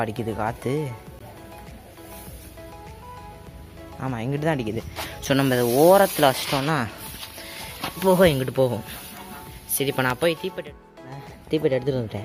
பாடிக்குது காற்று ஆமாம் இங்கிட்டு தான் அடிக்குது ஸோ நம்ம இதை ஓரத்தில் வச்சிட்டோன்னா போகும் இங்கிட்டு போகும் சரி இப்போ நான் போய் தீப்பெட்டி தீப்பெட்டி எடுத்துகிட்டு வந்துட்டேன்